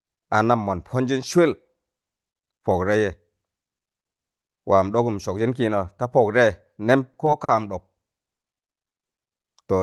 anam mọn pọnjịn swịl pọkdẹịjẹ waam ɗọgụm sọgjịn kịịnọ da pọkdẹị nẹm ko kạam ɗọk to